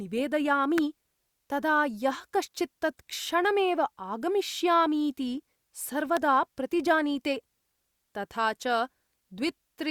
निवेदयामि तदा यः कश्चित् तत्क्षणमेव आगमिष्यामीति सर्वदा प्रतिजानीते, तथा च